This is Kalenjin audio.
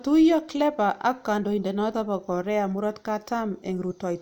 Matuiyo Clapper ak kandoindenoto bo Korea Murotkatam eng